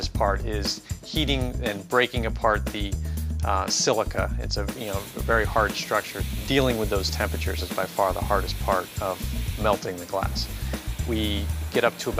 part is heating and breaking apart the uh, silica. It's a, you know, a very hard structure. Dealing with those temperatures is by far the hardest part of melting the glass. We get up to about